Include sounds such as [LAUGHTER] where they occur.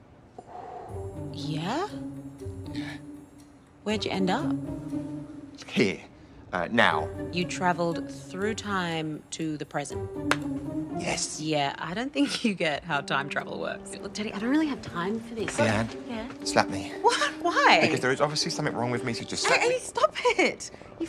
Yeah? Yeah. Where'd you end up? Here uh, now. You traveled through time to the present. Yes. Yeah, I don't think [LAUGHS] you get how time travel works. Look, Teddy, I don't really have time for this. Yeah. Yeah. Slap me. What? Why? Because there is obviously something wrong with me, so just slap hey, me. Hey, stop it. You're